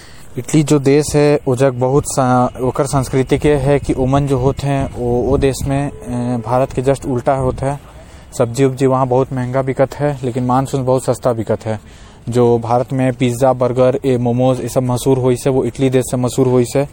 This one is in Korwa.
इटली जो देश है ओ भारत के संस्कृति से उल्टा चलते जैसे सब्जी बहुत महंगा बिकते आऊ मांस हर वहां सस्ता रहते जो गरीब मन के सहारा रहते देखने के बात हे